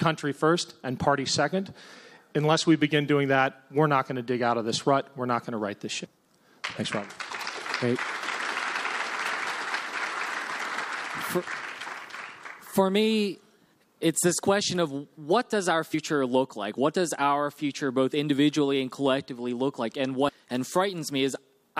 country first and party second. Unless we begin doing that, we're not going to dig out of this rut. We're not going to right this ship. Thanks, Rob. Great. For, for me, it's this question of what does our future look like? What does our future, both individually and collectively, look like? And what and frightens me is